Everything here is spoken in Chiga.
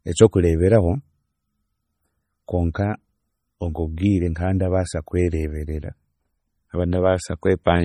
eky'okureeberaho konka obwo bwire nkandabaasa kwereeberera, nkaba ndabaasa